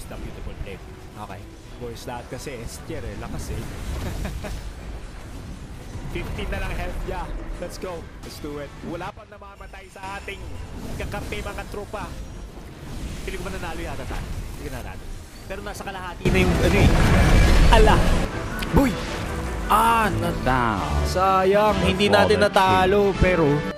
the beautiful flame. Okay. Boys, lahat kasi Estier eh. Lakas eh. 15 na lang health niya. Let's go. Let's do it. Wala pa namamatay sa ating kakampi mga tropa. Pili ko mananalo yata tayo. Hindi na natin. Pero nasa kalahati na yung ano eh. Ala. Boy! Ah, nata. Sayang, hindi natin natalo pero